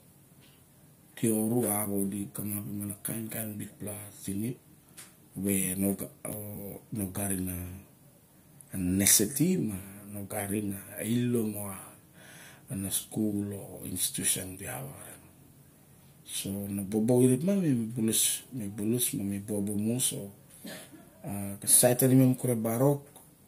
Di oru avo di kamapim ana kainkain bikpela tirip we no garin a nenese tie ma nogarin ililo moxs ana skul o institution di awa karen. So ma bobo kirip ma, mi ibulus ma mi bulus ma mi bobo mu so a sait tanime kure ma barok